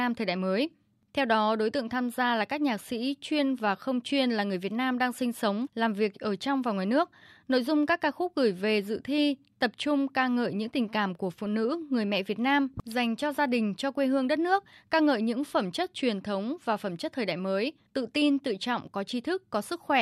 Nam thời đại mới. Theo đó, đối tượng tham gia là các nhạc sĩ chuyên và không chuyên là người Việt Nam đang sinh sống, làm việc ở trong và ngoài nước. Nội dung các ca khúc gửi về dự thi tập trung ca ngợi những tình cảm của phụ nữ, người mẹ Việt Nam dành cho gia đình, cho quê hương đất nước, ca ngợi những phẩm chất truyền thống và phẩm chất thời đại mới, tự tin, tự trọng, có tri thức, có sức khỏe,